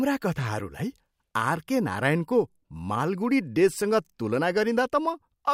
कथाहरूलाई R K नारायणको मालगुदी डेजसँग तुलना गरिँदा त म